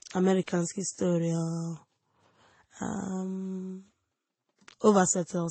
amerikansk historie og oversettelse.